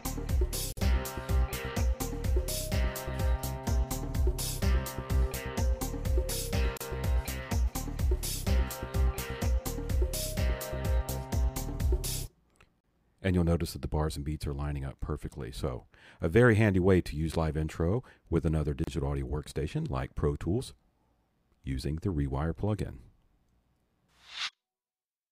and you'll notice that the bars and beats are lining up perfectly. So a very handy way to use Live Intro with another digital audio workstation like Pro Tools using the Rewire plugin.